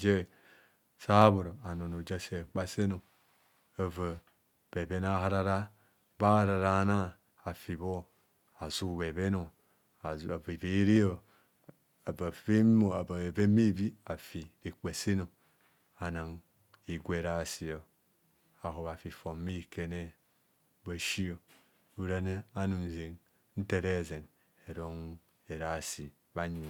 je sa bhoro anono je aseh hekpasen ava bheven aharara bahba harara bhanan afibho azu bheven azu abe ivere ava femo ava bheven bevi afi rekpasen ana higwa erasio ahob afi fon bhikene bhasio orani anum nzen tereze erasio bhayi